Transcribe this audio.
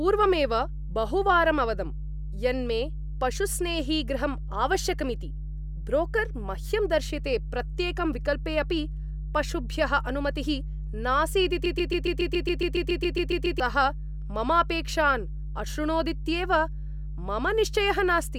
पूर्वमेव बहुवारम् अवदम् यन्मे पशुस्नेही गृहम् आवश्यकमिति। ब्रोकर् मह्यं दर्शिते प्रत्येकं विकल्पे अपि पशुभ्यः अनुमतिः नासीदिति सः मम अपेक्षान् अश्रुणोदित्येव मम निश्चयः नास्ति।